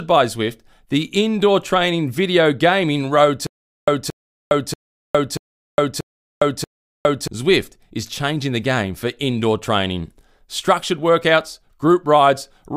by Zwift, the indoor training video game in Road to Zwift is changing the game for indoor training. Structured workouts, group rides,